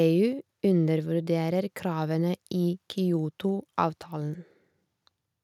EU undervurderer kravene i Kyoto- avtalen.